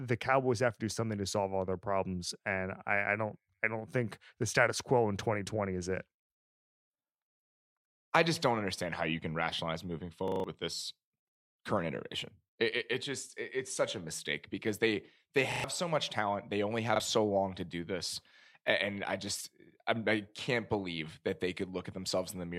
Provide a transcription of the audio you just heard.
Cowboys have to do something to solve all their problems, and I, I, don't, I don't think the status quo in 2020 is it. I just don't understand how you can rationalize moving forward with this current iteration it, it just it, it's such a mistake because they they have so much talent they only have so long to do this and i just i i can not believe that they could look at themselves in the